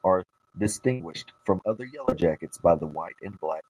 are distinguished from other yellowjackets by their white and black